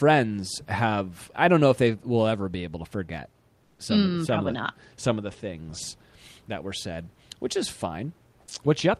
friends have, I don't know if they will ever be able to forget some, mm, some, of the, some of the things that were said, which is fine. What you up